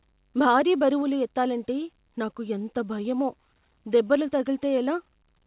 భారీ బరువులు ఎత్తాలంటే నాకు ఎంత భయమో. దెబ్బలు తగిల్తే ఎలా?